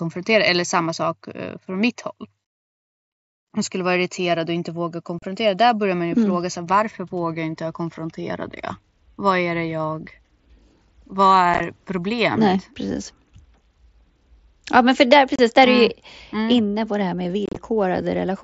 konfrontera, eller samma sak eh, från mitt håll skulle vara irriterad och inte våga konfrontera. Där börjar man ju mm. fråga sig varför vågar inte jag konfrontera det? Vad är det jag... Vad är problemet? Nej, precis. Ja, men för där, precis, där mm. är du mm. inne på det här med villkorade